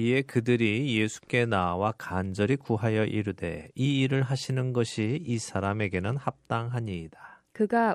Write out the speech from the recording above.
이에 그들이 예수께 나와 간절히 구하여 이르되 이 일을 하시는 것이 이 사람에게는 합당하니이다. 그가